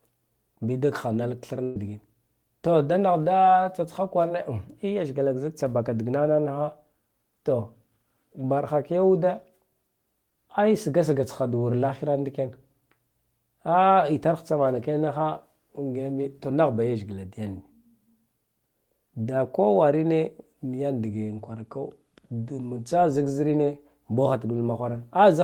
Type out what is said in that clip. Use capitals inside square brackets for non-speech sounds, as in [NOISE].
bidik ha nala tharna digit to da nah da tsat ga kwarane i leshgla zak tsa ba ka dagma niha to barka ya ude an sgasga tsha da wur lahira ndi ken [HESITATION] itarlatsha manakai niha anguigui nah ba leshgla da yan bi da ko warine yan dige kwara ko tsa zak zirine boha ta dul mahaware a zak